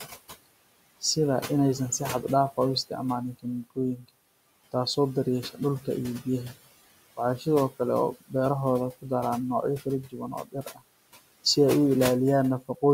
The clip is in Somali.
sida inaysan si xad dhaaf ah u isticmaalin kiimikooyinka, taasoo daryeesha dhulka iyo biyaha. Waxay kale oo beerahooda ku daraan noocyo kala duwan oo dhir ah si ay u ilaaliyaan nafaqooyinka